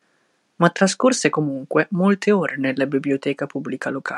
Ma trascorse comunque molte ore nella biblioteca pubblica locale